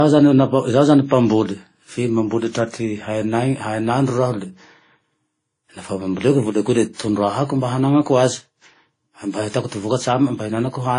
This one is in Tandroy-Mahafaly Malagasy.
Zaho zane namp- zaho zane mpamboly fe mamboly tra ty hainay, hain'andro raha le laha namboleko voliko le tondrahiko mba hananako aze, mba hahitako vokatsy amine mba hihinanako